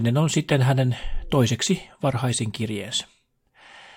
on sitten hänen toiseksi varhaisin kirjeensä.